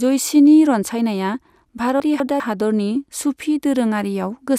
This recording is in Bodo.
जयसिनि रनसायनाया भारतयारि हादरनि सुफि दोरोङारियाव